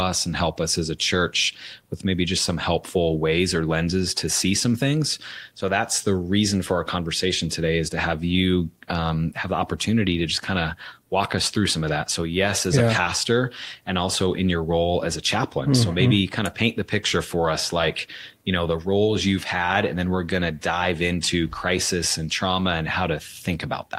us and help us as a church with maybe just some helpful ways or lenses to see some things. So that's the reason for our conversation today is to have you um, have the opportunity to just kind of walk us through some of that. So, yes, as yeah. a pastor and also in your role as a chaplain. Mm-hmm. So, maybe kind of paint the picture for us like, you know, the roles you've had, and then we're going to dive into crisis and trauma and how to think about